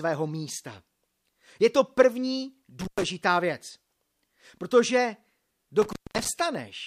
svého místa. Je to první důležitá věc. Protože dokud nevstaneš,